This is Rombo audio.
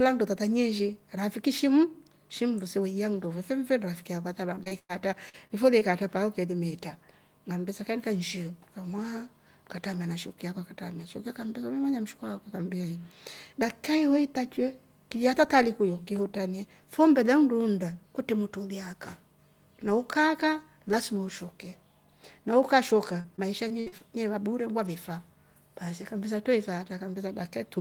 kindo tata neeshi rafiko shim- shimmndu. se weiya nndo fo ife nife rafiki yakwa taba ngaika atra ife uleikya atra mpaka ukailima, kaindika nshio truka muhaa trukatramia na shekuyo umemanya mshuku akwa kambia eh, dakika yi utakiwe kilya tata alikuiya kihutranie fo mbele uunda kutre motro uliaaka na ukaaka lasma ushoke na ukashoka maisha nefa weeva bure wavefa, baasi ngambesa twreka atra ngambesa dakikayi